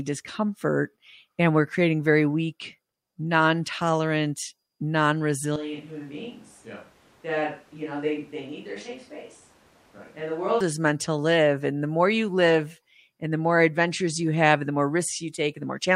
discomfort and we're creating very weak, non-tolerant, non-resilient human beings. Yeah. That, you know, they they need their safe space. Right. And the world is meant to live. And the more you live and the more adventures you have and the more risks you take and the more